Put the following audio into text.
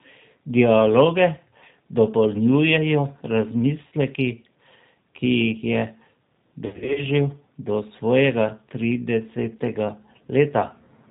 Dialoge dopolnjujejo razmisleki, ki jih je beležil do svojega tridesetega leta.